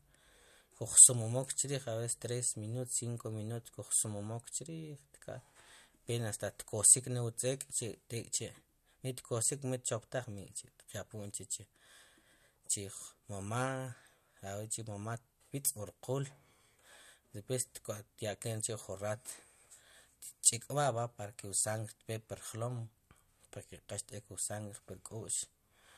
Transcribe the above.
chuj sumomoq chrij a veces tres minutos, cinco minutos cuj sumomok chrij tkaal pena hasta tkosikne wu tzek' tek' çhi', mit kosik mit choptaj mik'chi', tyaponk'ch' chi' chu mamá, arek'chi' mamá tb'itz' wur qul, después taya'ken k'chi jun rato tch'ikb'a va parque wu sangre tpee pur jlom, para que qal sb'ek wu sangre pur k'u'x